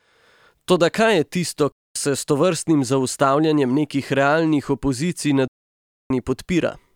Toda kaj je tisto, se s tovrstnim zaustavljanjem nekih realnih opozicij na strani podpira?